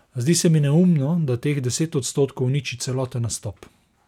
Zdi se mi neumno, da teh deset odstotkov uniči celoten nastop.